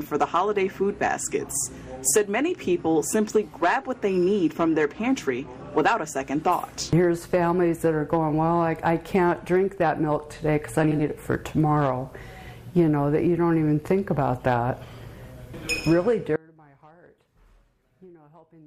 for the Holiday Food Baskets, said many people simply grab what they need from their pantry without a second thought. Here's families that are going, well, I, I can't drink that milk today because I need it for tomorrow. You know, that you don't even think about that. Really dear